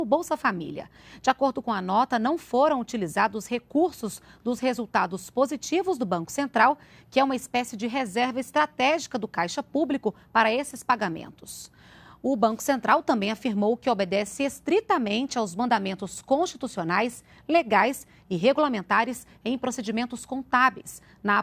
Bolsa Família. De acordo com a nota, não foram utilizados recursos dos resultados positivos do Banco Central, que é uma espécie de reserva estratégica do caixa público para esses pagamentos o Banco Central também afirmou que obedece estritamente aos mandamentos constitucionais, legais e regulamentares em procedimentos contábeis, na